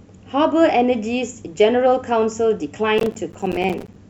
harbour Energy's general counsel declined to comment